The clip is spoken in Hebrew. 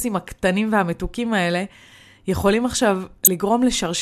הקטנים והמתוקים האלה, יכולים עכשיו לגרום לשרשרת